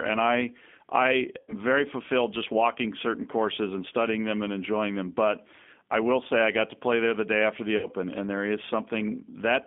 and I I very fulfilled just walking certain courses and studying them and enjoying them. But I will say I got to play there the day after the Open, and there is something that